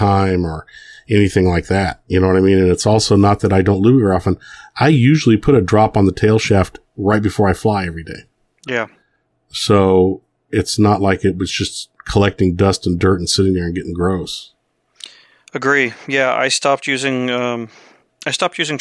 time or anything like that. You know what I mean? And it's also not that I don't Luger often. I usually put a drop on the tail shaft right before I fly every day. Yeah. So it's not like it was just collecting dust and dirt and sitting there and getting gross. Agree. Yeah, I stopped using um, I stopped using